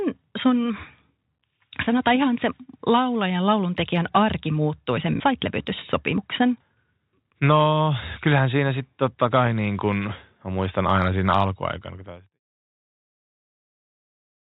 sun, sanotaan ihan se laulajan, lauluntekijän arki muuttui sen sait levytyssopimuksen? No, kyllähän siinä sitten totta kai niin kun, mä muistan aina siinä alkuaikana, kun taisi, että ei vitsi, että mun ei tarvikaan itse tehdä